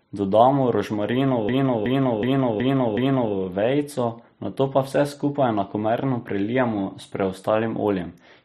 Dodamo rožmarinovo vejico, nato pa vse skupaj enakomerno prelijemo s preostalim oljem,